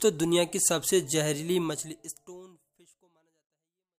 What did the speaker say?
दुनिया की सबसे जहरीली मछली स्टोन फिश को माना जाता है ये